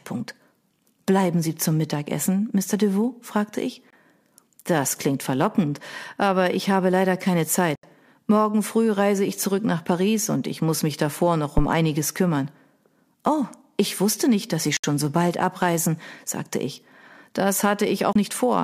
Zeitpunkt. Bleiben Sie zum Mittagessen, Mr. DeVoe? fragte ich. Das klingt verlockend, aber ich habe leider keine Zeit. Morgen früh reise ich zurück nach Paris und ich muss mich davor noch um einiges kümmern. Oh, ich wusste nicht, dass Sie schon so bald abreisen, sagte ich. Das hatte ich auch nicht vor,